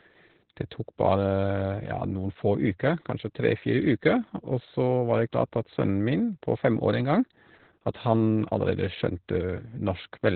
Det tok bare, ja, noen få uker, kanskje tre fire uker, og så var det klart at sønnen min på fem år den gang, at han allerede skjønte norsk